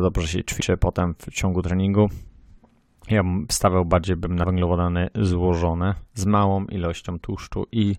dobrze się ćwiczy potem w ciągu treningu ja bym stawiał bardziej bym na węglowodany złożone z małą ilością tłuszczu i